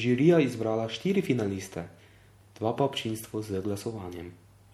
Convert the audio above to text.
žirija izbrala štiri finaliste, dva pa občinstvo z glasovanjem.